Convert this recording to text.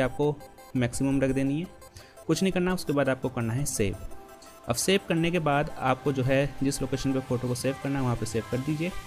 आपको मैक्सिमम रख देनी है कुछ नहीं करना उसके बाद आपको करना है सेव अब सेव करने के बाद आपको जो है जिस लोकेशन पे फ़ोटो को सेव करना है वहाँ पे सेव कर दीजिए